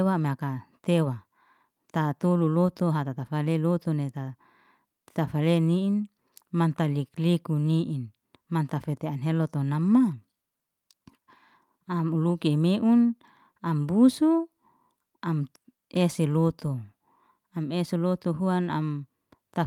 maka tewa ta tolu lotu ara tafale lotu ne ta tafale ni'in mantaf lek- leku ni'in mantaf fete lotu nama, am uluki i meun am busu am ese lotu, am ese lotu huan am